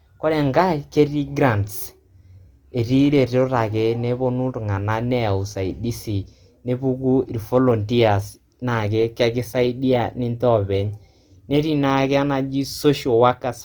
Kore enkae ketii grants, etii retot ake nepuno iltung'anak ake neyau usaidizi nepuku irvolunteers naake kesidai ninje oopeny. Netii naake enkai naji social